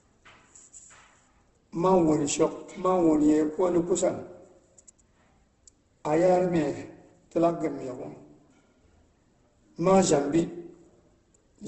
mang wushok mang wunyei koni kusam ayar mye tilak gin myook'gh mang zhambi.